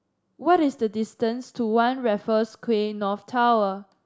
what is the distance to One Raffles Quay North Tower